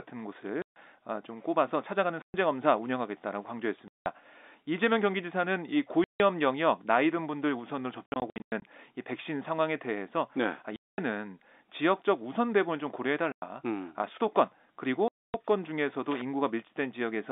같은 곳을 아, 좀 꼽아서 찾아가는 선제검사 운영하겠다라고 강조했습니다. 이재명 경기지사는 이 고위험 영역 나이 든 분들 우선으로 접종하고 있는 이 백신 상황에 대해서 네. 아, 이제는 지역적 우선 배분을 좀 고려해달라. 음. 아, 수도권 그리고 수도권 중에서도 인구가 밀집된 지역에서